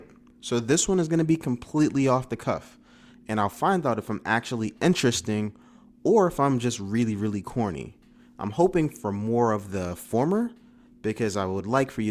So this one is going to be completely off the cuff, and I'll find out if I'm actually interesting or if I'm just really, really corny. I'm hoping for more of the former because I would like for you